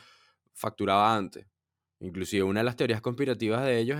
facturaba antes. Inclusive una de las teorías conspirativas de ellos